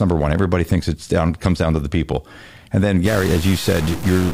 number one. Everybody thinks it's down comes down to the people, and then Gary, as you said, you're